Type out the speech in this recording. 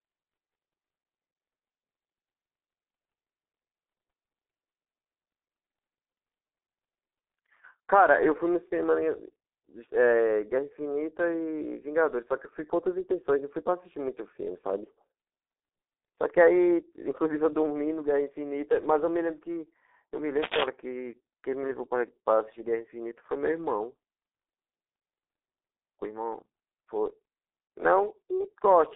Cara, eu fui no cinema em- é, Guerra Infinita e Vingadores, só que eu fui com outras intenções, não fui pra assistir muito filme, sabe? Só que aí, inclusive, eu dormi no Guerra Infinita, mas eu me lembro que, eu me lembro, cara, que quem me levou para pra assistir Guerra Infinita foi meu irmão. O irmão foi. Não, um gosta,